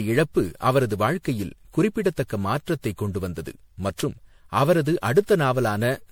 இழப்பு அவரது வாழ்க்கையில் குறிப்பிடத்தக்க மாற்றத்தைக் கொண்டு வந்தது மற்றும் அவரது அடுத்த நாவலான